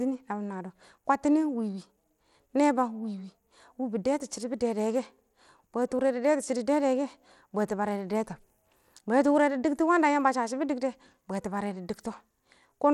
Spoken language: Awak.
nɪ nabɪ nwadɔ kwadtɪnɛ ɪng wɪ wɪ nɛba ɪng wɪ wɪ, ɪng wɪ bɪ dɛtʊ shɪdɔ bɪ dɛdɔ wɛ kɛ bwɛtʊwʊrɛ dɪ dɛtɔ shɪdɔ bɪ dɛdɛ wɛ kɛ, bwɛtʊ bare dɪ dɛtɔ bwɛtʊ wʊrɛ dɪ dɛtɔ, wanda yamba a sa shibi dikdɛ bwetu word dɪ dɪktɔ kɔn